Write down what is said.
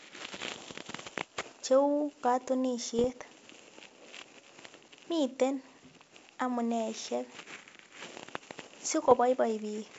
cheu katunisiet. Miten amuneisiek sikoboiboi biik